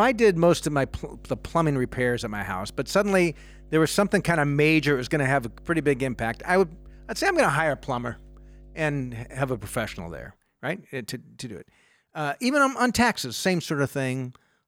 I did most of my pl- the plumbing repairs at my house, but suddenly there was something kind of major, it was going to have a pretty big impact. I would I'd say I'm going to hire a plumber and have a professional there, right, eh, to to do it. Uh, even on, on, taxes, same sort of thing.